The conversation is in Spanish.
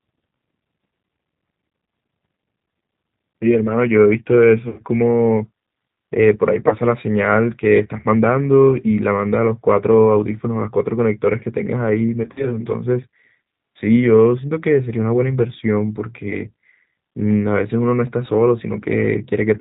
Sí, hermano, yo he visto eso, como eh, por ahí pasa la señal que estás mandando y la manda a los cuatro audífonos, a los cuatro conectores que tengas ahí metidos. Entonces, sí, yo siento que sería una buena inversión porque mm, a veces uno no está solo, sino que quiere que